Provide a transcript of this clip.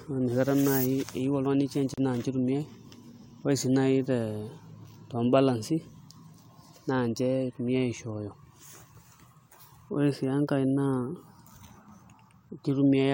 ore change naa ninche itumiai, ore sii naai toombalansi naa ninche etumi aishooyo, ore sii enkae naa kitumiai